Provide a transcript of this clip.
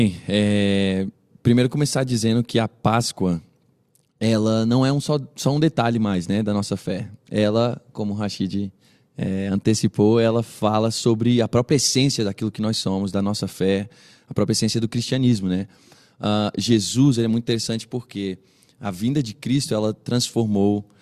Bem, é... primeiro começar dizendo que a Páscoa ela não é um só, só um detalhe mais né, da nossa fé. Ela, como Rashid é, antecipou, ela fala sobre a própria essência daquilo que nós somos, da nossa fé, a própria essência do cristianismo. Né? Uh, Jesus é muito interessante porque a vinda de Cristo ela transformou